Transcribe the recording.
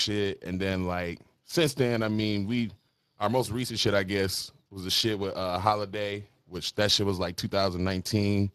shit, and then like since then, I mean, we our most recent shit, I guess, was the shit with uh, Holiday, which that shit was like 2019.